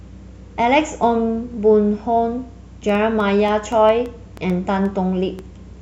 Alex Ong Boon Hau Jeremiah Choy and Tan Thoon Lip